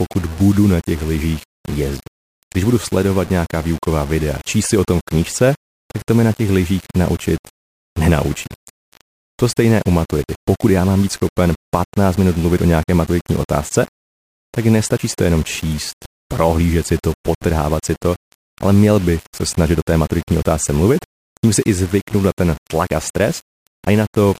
pokud budu na těch lyžích jezdit. Když budu sledovat nějaká výuková videa, číst si o tom v knížce, tak to mi na těch lyžích naučit nenaučí. To stejné u maturity. Pokud já mám být schopen 15 minut mluvit o nějaké maturitní otázce, tak nestačí si to jenom číst, prohlížet si to, potrhávat si to, ale měl bych se snažit o té maturitní otázce mluvit tím si i zvyknu na ten tlak a stres a i na to